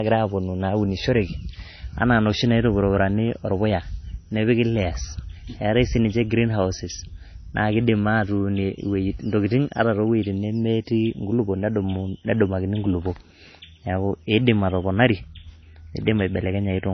naunishoreki, anaa inoshi naitupurupurani orpuya nepiki layers eetae sii ninye green houses naa keidim naa keidim aatuunie intokiting too wuejintin nemetii inkulupuok nedumakini inkulupuok, neaku keidim atoponari neidim atoponari too